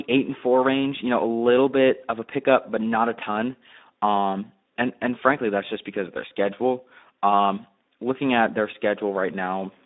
eight and four range. You know, a little bit of a pickup, but not a ton. Um, and and frankly, that's just because of their schedule. Um, looking at their schedule right now,